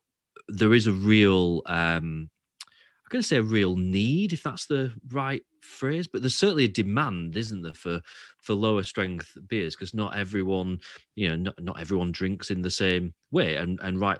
there is a real um, i'm going to say a real need if that's the right phrase but there's certainly a demand isn't there for for lower strength beers because not everyone you know not, not everyone drinks in the same way, and and rightly